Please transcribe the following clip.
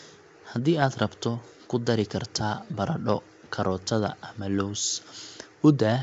Haddii aad rabto, ku dari kartaa baradho, karootada ama lows. U daa